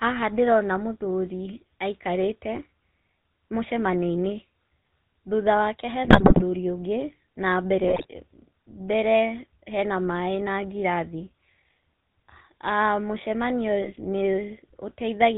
Haha ndĩrona mũthuri aikarĩte mũcemani-inĩ thutha wake hena mũthuri ũngĩ na mbere hena maaĩ na ngirathi. Mũcemanio nĩ ũteithagia